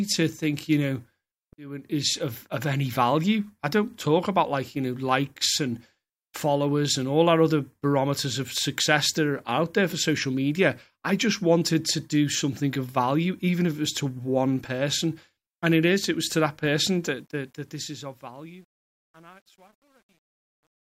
to think, you know, doing is of, of any value. I don't talk about like, you know, likes and followers and all our other barometers of success that are out there for social media. I just wanted to do something of value, even if it was to one person. And it is, it was to that person that, that, that this is of value. And I so I've already won.